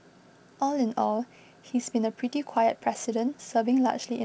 all in all he's been a pretty quiet president serving largely in